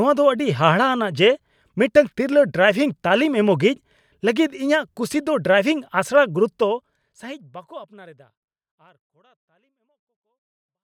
ᱱᱚᱶᱟᱫᱚ ᱟᱹᱰᱤ ᱦᱟᱦᱟᱲᱟᱜ ᱟᱱᱟᱜ ᱡᱮ ᱢᱤᱫᱴᱟᱝ ᱛᱤᱨᱞᱟᱹ ᱰᱨᱟᱭᱵᱷᱤᱝ ᱛᱟᱹᱞᱤᱢ ᱮᱢᱚᱜᱤᱡ ᱞᱟᱹᱜᱤᱫ ᱤᱧᱟᱹᱜ ᱠᱩᱥᱤ ᱫᱚ ᱰᱨᱟᱭᱵᱷᱤᱝ ᱟᱥᱲᱟ ᱜᱩᱨᱩᱛᱛᱚ ᱥᱟᱹᱦᱤᱡ ᱵᱟᱠᱚ ᱟᱯᱱᱟᱨ ᱮᱫᱟ ᱟᱨ ᱠᱚᱲᱟ ᱛᱟᱹᱞᱤᱢ ᱮᱢᱚᱜ ᱠᱚᱠᱚ